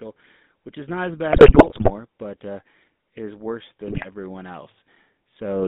which is not as bad as Baltimore, but uh, is worse than everyone else. So,